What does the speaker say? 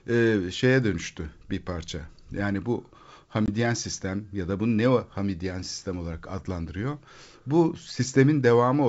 E, şeye dönüştü bir parça. Yani bu Hamidiyen sistem ya da bunu neo Hamidiyen sistem olarak adlandırıyor. Bu sistemin devamı